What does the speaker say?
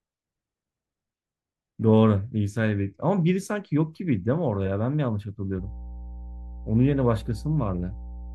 Doğru. İsa'yı bekledim. Ama biri sanki yok gibiydi değil mi orada ya? Ben mi yanlış hatırlıyorum? Onun yerine başkası mı vardı?